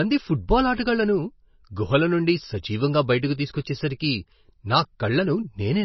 మంది ఫుట్బాల్ ఆటగాళ్లను గుహల నుండి సజీవంగా బయటకు తీసుకొచ్చేసరికి నా కళ్ళను నేనే